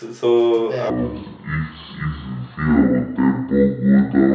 so um if if you feel out tempo go